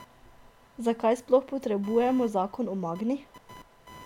Zakaj sploh potrebujemo zakon o Magni?